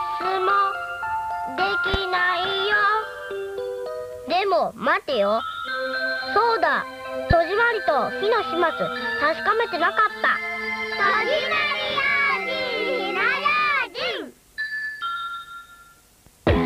スもできないよでも待てよそうだ戸締まりと火の始末確かめてなかった